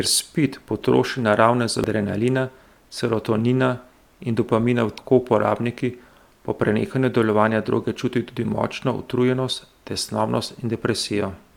spid potroši naravne zaloge adrenalina, serotonina in dopamina v lahko uporabniki po prenehanju delovanja droge čutijo tudi močno utrujenost, tesnobnost in depresijo.